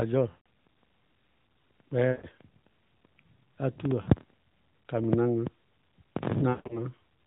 Dzadzɔɔ, kpɛɛrɛ, átúwa, kamɩnáŋá, náŋʋná,